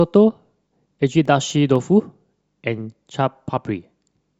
Risotto Agedashi Dofu and Chaat Papri